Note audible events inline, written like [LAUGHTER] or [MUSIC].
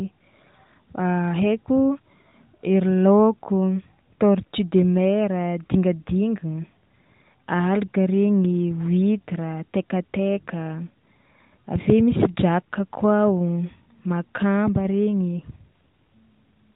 [HESITATION] haiko: ery laoko, tortue de mer a, dingadingagna, algue regny, huitre a, tekateka, avy eo misy drakaka koa o, makamba regny.